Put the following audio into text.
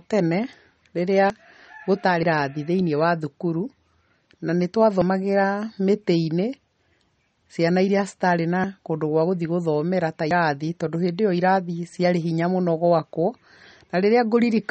tene rĩrĩa gũtarĩ irathi thĩinĩ wa thukuru na nĩ twathomagĩra mĩtĩ-inĩ. Ciana iria citarĩ na kũndũ gwa gũthiĩ gũthomera ta irathi tondũ ĩndĩ ĩyo irathi ciarĩ hinya mũno gwakwo. Na rĩrĩa ngũririkana